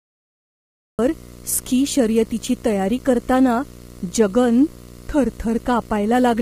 वेगाच्या स्की शर्यतीची तयारी करताना जगन थरथर कापायला लागला.